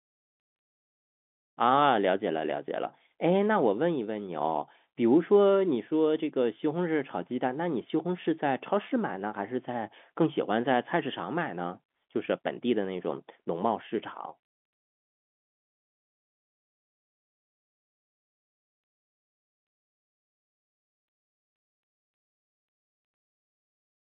啊，了解了了解了。哎，那我问一问你哦，比如说你说这个西红柿炒鸡蛋，那你西红柿在超市买呢，还是在更喜欢在菜市场买呢？就是本地的那种农贸市场。